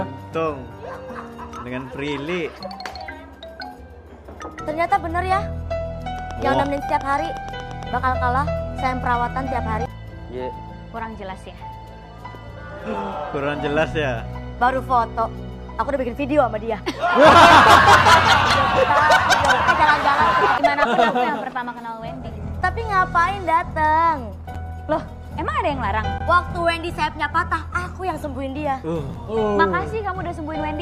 Untung. Dengan Prilly. Ternyata bener ya. Yang oh. nemenin setiap hari bakal kalah sayang perawatan tiap hari. Yeah. Kurang jelas ya. Kurang jelas ya. Baru foto. Aku udah bikin video sama dia. Jalan-jalan. Gimana pun aku yang pertama kenal Wendy. Tapi ngapain dateng? Loh, Emang ada yang larang? Waktu Wendy sayapnya patah, aku yang sembuhin dia. Uh. Uh. Makasih kamu udah sembuhin Wendy.